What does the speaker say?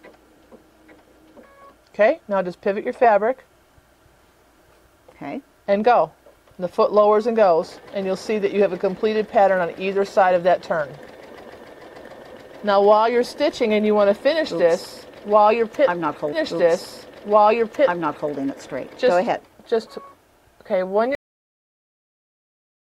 Okay, now just pivot your fabric. Okay. And go. the foot lowers and goes, and you'll see that you have a completed pattern on either side of that turn. Now while you're stitching and you want to finish Oops. this, while you're pit I'm not holding it straight. Just, go ahead. Just okay, when you're